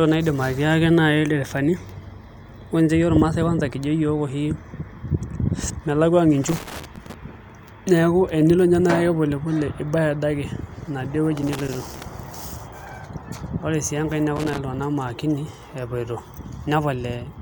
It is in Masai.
nanu naidim atiaki ildirifani ore taanche iyiook irmaasae kwanza kijp iyiook oshi melakua ang' inchu neeku enilo ninye ake pole pole ibaya adake enaduo wueji niloito ore sii enkae neeku naai iltung'anak maakini epoito nepal ee